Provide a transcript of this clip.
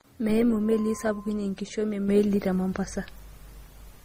Meimu melii sapukinn enkishomi oo melii te mombasa.